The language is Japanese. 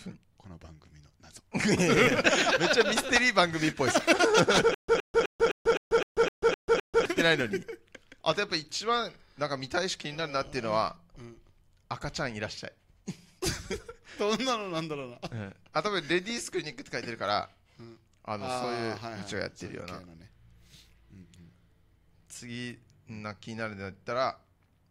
分。この番組の謎 めっちゃミステリー番組っぽいです 言ってないのにあとやっぱ一番なんか見たいし気になるなっていうのは、うん、赤ちゃんいらっしゃい どんなのなんだろうな、うん、あ多分レディースクリニックって書いてるから、うん、あのそういう道をやってるような、はいはいねうんうん、次な気になるんだったら、